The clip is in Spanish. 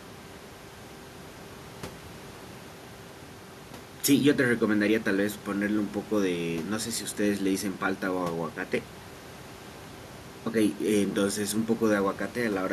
Sí, yo te recomendaría tal vez ponerle un poco de, no sé si ustedes le dicen palta o aguacate. Ok, eh, entonces un poco de aguacate a la hora